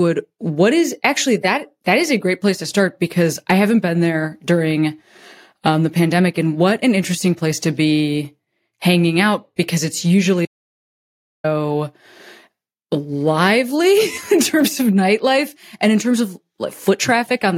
What is actually that? That is a great place to start because I haven't been there during um, the pandemic, and what an interesting place to be hanging out because it's usually so lively in terms of nightlife and in terms of like foot traffic on